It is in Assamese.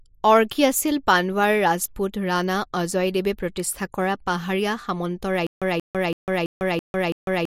অৰ্কী আছিল পানৱাৰ ৰাজপুত ৰাণা অজয় দেৱে প্ৰতিষ্ঠা কৰা পাহাৰীয়া সামন্ত